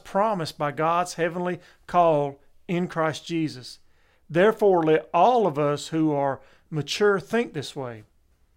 promised by God's heavenly call in Christ Jesus. Therefore, let all of us who are mature think this way.